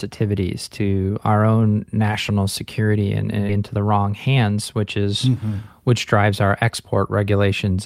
sensitivities to our own national security and, and into the wrong hands, which is mm-hmm which drives our export regulations